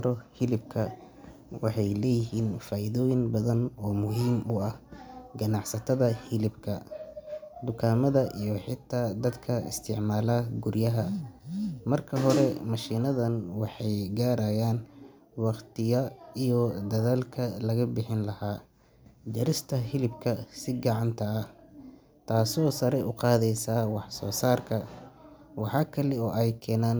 jaro hilibka waxay leeyihiin faa’iidooyin badan oo muhiim u ah ganacsatada hilibka, dukaamada iyo xitaa dadka isticmaala guryaha. Marka hore, mashiinadan waxay yareeyaan waqtiga iyo dadaalka laga bixin lahaa jarista hilibka si gacanta ah, taasoo sare u qaadaysa wax soo saarka. Waxa kale oo ay keenaan